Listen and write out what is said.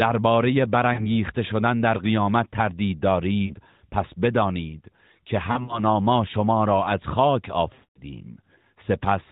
درباره برانگیخته شدن در قیامت تردید دارید پس بدانید که همانا ما شما را از خاک آفریدیم سپس